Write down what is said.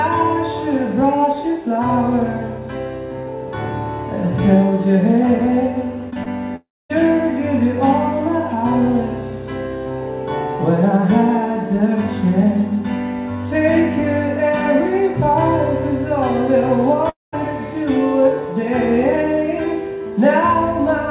I should've brought you flowers And held your hand Should've given you all my hours When I had the chance Take every part Cause all I wanted to do was dance Now my